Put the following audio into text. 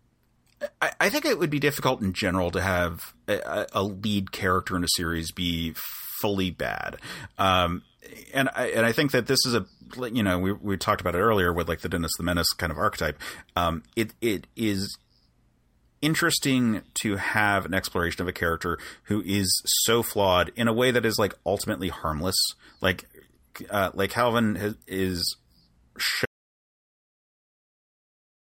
I, I think it would be difficult in general to have a, a lead character in a series be fully bad. Um, and I and I think that this is a you know we we talked about it earlier with like the Dennis the Menace kind of archetype. Um, it it is interesting to have an exploration of a character who is so flawed in a way that is like ultimately harmless. Like uh, like Calvin has, is shown